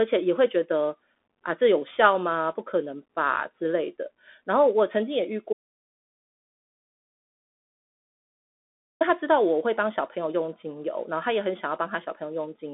且也会觉得啊，这有效吗？不可能吧之类的。然后我曾经也遇过为他知道我会帮小朋友用精油，然后他也很想要帮他小朋友用精